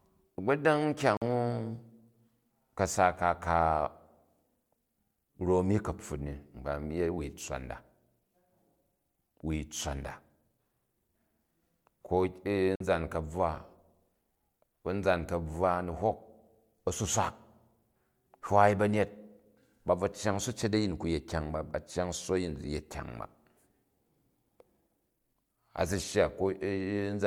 Agbodang kyang n ka̱sa ka, karo mi kapfun in nkpa a̱ni yet wui tsswa nda, wui tsswa nda, konzan ka̱bvwa, konzan kabvwa, a̱ ni hok a̱suswak hwaai ba̱nyet, ba bvo cyang sucet a̱yin ku yet kyang ba, ba cyang sso a̱yin ziyet kyang ba. A si shya konzan